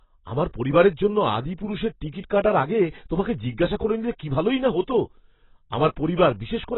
আমার পরিবারের জন্য "আদিপুরুষ"এর টিকিট কাটার আগে তোমাকে জিজ্ঞেস করে নিলে কি ভালোই না হতো। আমার পরিবার, বিশেষ করে